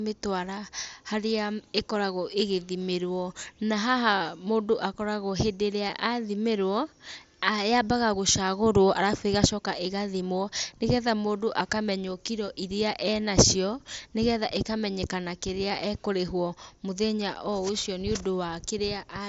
makĩmĩtwara harĩa ĩkoragwo ĩgĩthimĩrwo, na haha mũndũ akoragwo hĩndĩ ĩrĩa athimĩrwo, yambaga gũcagũrwo, arabu ĩgacoka ĩgathimwo, nĩgetha mũndũ akamenywo kiro iria enacio, nĩgetha ĩkamenyekana kĩrĩa ekũrĩhwo mũthenya o ũcio, nĩũndũ wa kĩrĩa